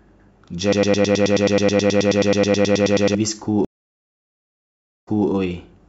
Jack Mavis Khoo Oei